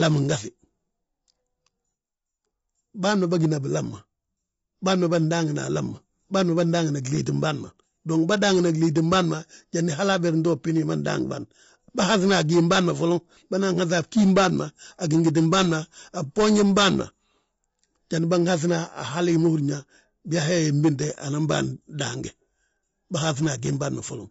alami ngaŧi. Bân ma bâgina bilam ma, bân ma ba ndaangi alam ma. Bân ma ba ndaangina gliitin bâan ma. Dong bâdaangina gliitim bân ma, jandi hala aber nto bin hi ma ndaangi bâan. Bâŧina a gim bân ma foloŋ, bânan nŋaŧi a bgím bân, a gingitin bân ma, a bgím bâan ma, a bboonjin bâan ma jandi bângaŧina hal hi húrin yaa biyaa he hi mbinte anan bân daange. Bâhaŧina a gimbân ma folon